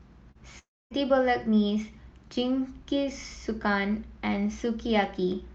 Spaghetti Bolognese Jingisukan and Sukiyaki